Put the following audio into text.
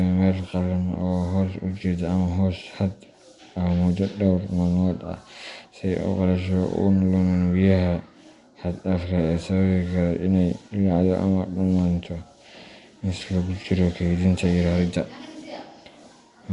meel qallalan oo hoos u jeeda ama hoos hadh ah muddo dhowr maalmood ah si ay u qalasho una lumin biyaha xad dhaafka ah ee sababi kara iney dillaacdo ama dumaanto inta lagu jiro kaydinta iyo raridda.